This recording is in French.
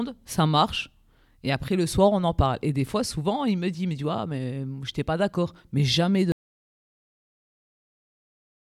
ça marche. Et après le soir on en parle. Et des fois souvent il me dit mais tu vois mais je n'étais pas d'accord, mais jamais devant